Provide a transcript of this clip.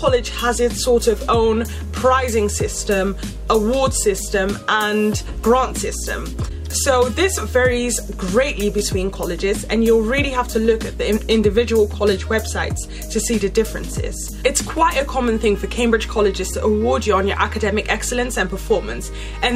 college has its sort of own prizing system, award system and and grant system. So this varies greatly between colleges and you'll really have to look at the individual college websites to see the differences. It's quite a common thing for Cambridge colleges to award you on your academic excellence and performance and